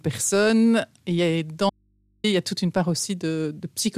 personnes. Et dans il y a toute une part aussi de,